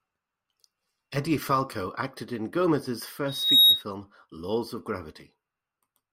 Edie Falco acted in Gomez's first feature film, "Laws of Gravity".